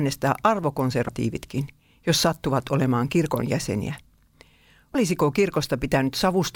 äänestää arvokonservatiivitkin, jos sattuvat olemaan kirkon jäseniä. Olisiko kirkosta pitänyt savustaa